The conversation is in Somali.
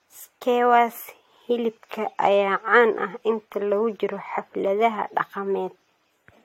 Skewers hilibka ayaa caan ah inta lagu jiro xafladaha dhaqameed.